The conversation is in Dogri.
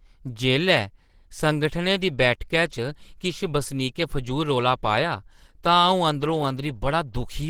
जेल्लै संगठनै दी बैठकै च किश बसनीकें फजूल रौला पाया तां अʼऊं अंदरो-अंदरी बड़ा दुखी